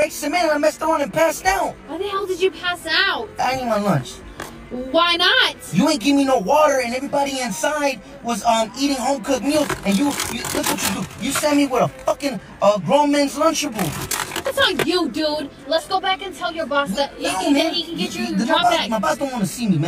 cement, and I messed around and passed out. Why the hell did you pass out? I need my lunch. Why not? You ain't give me no water, and everybody inside was um eating home cooked meals, and you you look what you do. You sent me with a fucking uh, grown man's lunchable. That's on you, dude. Let's go back and tell your boss that, no, he, that he can get you, job boss, back. My boss don't want to see me, man.